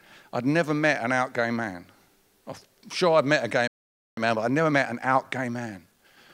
I'd never met an out gay man. I'm sure I'd met a gay man, but I'd never met an out gay man.